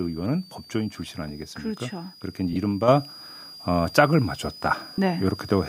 의원은 법조인 출신 아니겠습니까? 그렇죠. 그렇게 이제 이른바 어, 짝을 맞췄다. 네. 이렇게도